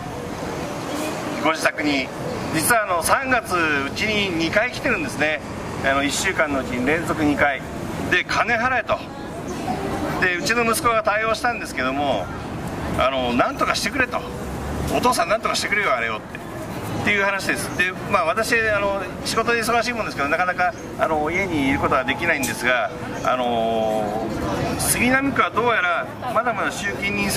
ご自宅に実はあの3月うちに2回来てるんですねあの1週間のうちに連続2回で金払えとでうちの息子が対応したんですけどもあの何とかしてくれとお父さん何とかしてくれよあれをってっていう話ですで、まあ、私あの仕事で忙しいもんですけどなかなかあの家にいることはできないんですが、あのー、杉並区はどうやらまだまだ集金人さ